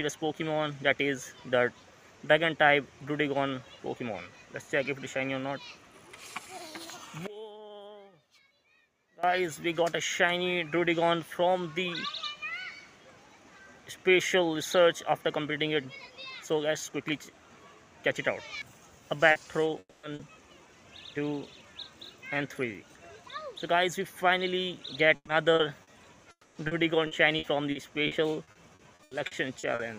mysterious pokemon that is dirt dragon type Druddigon Pokemon. Let's check if it is shiny or not. Whoa! Guys, we got a shiny Druddigon from the special research after completing it. So guys, quickly catch it out. A back throw, one, two, and three. So guys, we finally get another Druddigon shiny from the special collection challenge.